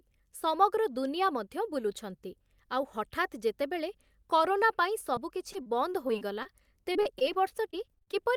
ସମଗ୍ର ଦୁନିଆ ମଧ୍ୟ ବୁଲୁଛନ୍ତି, ଆଉ ହଠାତ ଯେତେବେଳେ କରୋନା ପାଇଁ ସବୁକିଛି ବନ୍ଦ ହୋଇଗଲା, ତେବେ ଏ ବର୍ଷଟି କିପରି